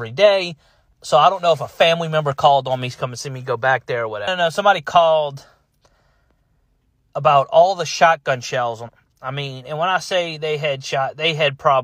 day. So I don't know if a family member called on me to come and see me go back there or whatever. no, no. Somebody called about all the shotgun shells I mean, and when I say they had shot, they had probably